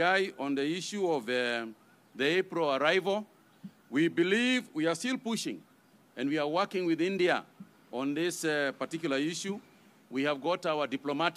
guy on the issue of uh, the April arrival, we believe we are still pushing, and we are working with India on this uh, particular issue. We have got our diplomatic,